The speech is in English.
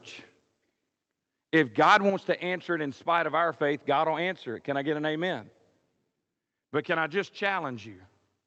If God wants to answer it in spite of our faith, God will answer it. Can I get an amen? But can I just challenge you?